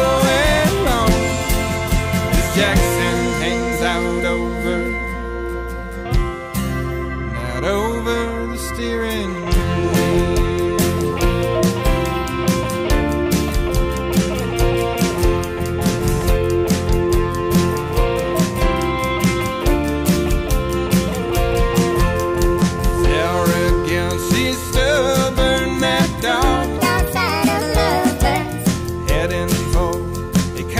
steering